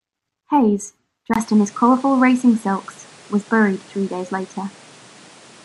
Hayes, dressed in his colorful racing silks, was buried three days later.